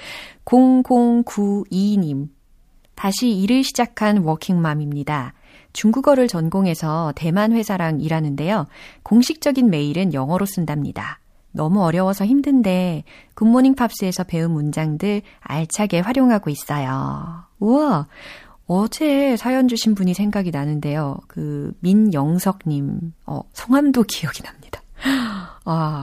0092님. 다시 일을 시작한 워킹맘입니다. 중국어를 전공해서 대만 회사랑 일하는데요. 공식적인 메일은 영어로 쓴답니다. 너무 어려워서 힘든데 굿모닝 팝스에서 배운 문장들 알차게 활용하고 있어요. 우와! 어제 사연 주신 분이 생각이 나는데요. 그 민영석님, 어, 성함도 기억이 납니다. 아,